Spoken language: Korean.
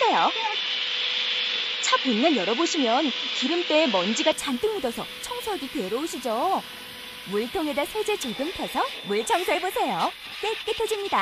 해보세요. 차 본면 열어보시면 기름때에 먼지가 잔뜩 묻어서 청소하기 괴로우시죠? 물통에다 세제 조금 타서 물 청소해보세요. 깨끗해집니다.